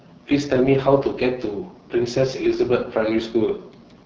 Please Tell Me How to get to Princess Elizabeth Primary School